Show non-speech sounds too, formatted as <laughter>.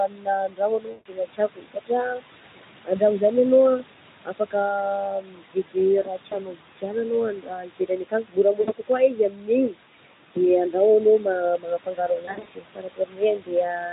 hanina an-dragno alongany tegna tiako satria an-dragno zany anao ah afaka mividy raha tianao vidiagna anao <hesitation> ivelagny akany, moramora kokoa izy amin'ny igny de an-dragno anao ma-manafangaro ananjy, par rapport an'ny hoe handeha